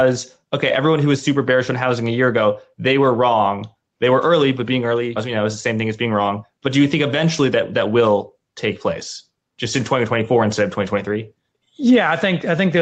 Because okay, everyone who was super bearish on housing a year ago, they were wrong. They were early, but being early, you know, is the same thing as being wrong. But do you think eventually that that will take place, just in 2024 instead of 2023? Yeah, I think I think the,